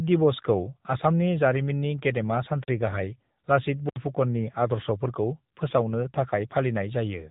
दिवस' खौ आसामनि जारिमिननि गेदेमा सान्थ्रि गाहाय लाचित बरफुकननि आदर्शफोरखौ फोसावनो थाखाय फालिनाय जायो।